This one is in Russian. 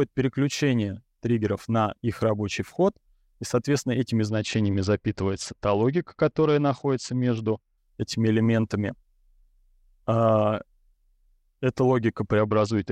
переключение триггеров на их рабочий вход, и, соответственно, этими значениями запитывается та логика, которая находится между этими элементами. А, эта логика преобразует